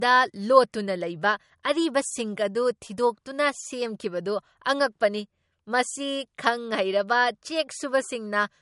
ꯂꯣꯠꯇꯨꯅ ꯂꯩꯕ ꯑꯔꯤꯕ ꯁꯤꯡꯛ ꯑꯗꯨ ꯊꯤꯗꯣꯛꯇꯨꯅ ꯁꯦꯝꯈꯤꯕꯗꯨ ꯑꯉꯛꯄꯅꯤ. ꯃꯁꯤ ꯈꯪ ꯍꯩꯔꯕ ꯆꯦꯛ ꯁꯨꯕꯁꯤꯡꯅ